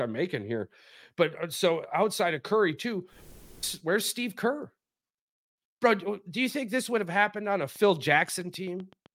I'm making here. But uh, so outside of Curry, too, where's Steve Kerr? Bro, do you think this would have happened on a Phil Jackson team?